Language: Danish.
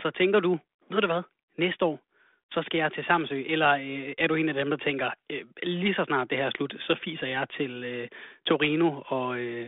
tænker du, ved du hvad, næste år, så skal jeg til Samsø, eller øh, er du en af dem, der tænker, øh, lige så snart det her er slut, så fiser jeg til øh, Torino og, øh,